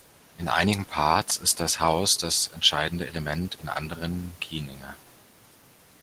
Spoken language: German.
In einigen Parts ist das Haus das entscheidende Element, in anderen Kieninger.